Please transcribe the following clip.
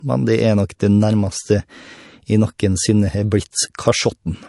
Men det er nok det nærmeste jeg noen sinne har blitt kasjotten.